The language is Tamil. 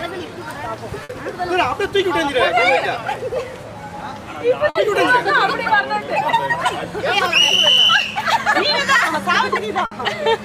அப்படியே தூக்கி விட்டு தூக்கி